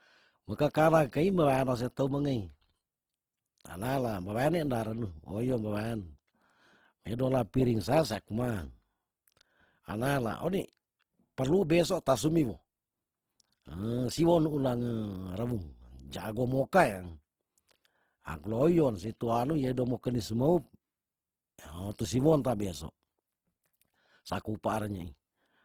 mekakara kei melaa no seteu mengei tanala babae ndei ndarenu oh iyo mo waian eh dola piring sa sa kuman anala oni perlu beso tasumiwo siwon nuulange rebung jago moka yang angkolooion setuano yai domonokeni semoup tu siwon ta beso saku paeerenyi